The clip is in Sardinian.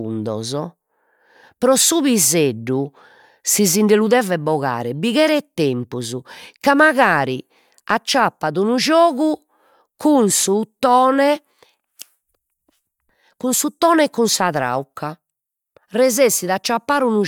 segundos pro su piseddu, si sinde lu devet bogare bi cheret tempus, ca mancari acciappat unu giogu cun s''uttone cun s''uttone e cun sa trauca, resessit a acciappare unu